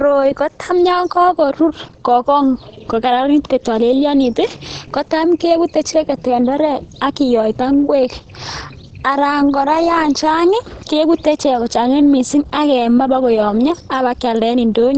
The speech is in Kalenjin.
Koroi kotam yon kakorur kogong' kokaranit kotolelyonit, kotam kebute tenderek ak kiyoita ngwek anan kora yan chang' kebute ichek kochang'it missing akemaa bokoyomyo abakyalda en ndonyo